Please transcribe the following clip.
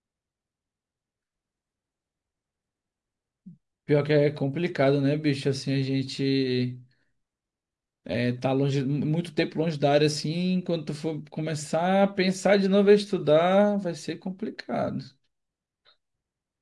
Pior que é complicado, né, bicho? Assim, a gente é, tá longe, muito tempo longe da área assim, quando tu for começar a pensar de novo a estudar, vai ser complicado.